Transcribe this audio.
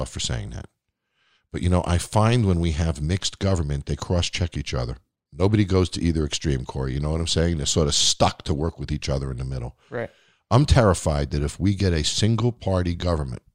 off for saying that. But, you know, I find when we have mixed government, they cross check each other. Nobody goes to either extreme, Corey. You know what I'm saying? They're sort of stuck to work with each other in the middle. Right. I'm terrified that if we get a single party government